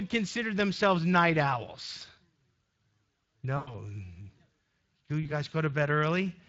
would consider themselves night owls? No. Do You guys go to bed early?